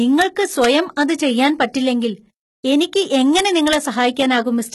നിങ്ങൾക്ക് സ്വയം അത് ചെയ്യാൻ പറ്റില്ലെങ്കിൽ എനിക്ക് എങ്ങനെ നിങ്ങളെ സഹായിക്കാനാകും, മിസ്റ്റര്‍!